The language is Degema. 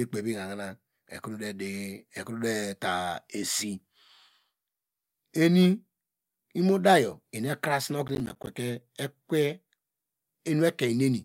mekpev ihahina edekrota esi, eni imodayo emekasine okuno enimekweke ekwe mu